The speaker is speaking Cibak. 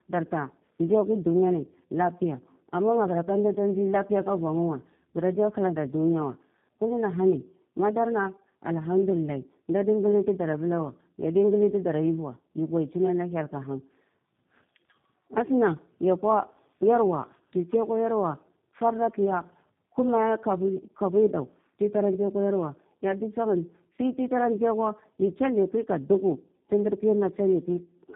dar ta nzai akwa duniya ni lapiya ama magara ka ndeh ta ndzai lapiya ka vuwana weh kara diya kalanta dunye wa kuli ni ahani madarna alhamdulillah nadi ngali tidar abwa weh yadi ngali titar ayi vi weh yi gwachini ana hyel ka hang asuna ya kwa akwa yarwa yi si akwa yarwa farna ka ya kume kabu yidau tiya tara ndzai akwa yarwa yardi saga ki tiyi ndzai akwa yi changer ki ka nduku ti ndar kina kachenge ki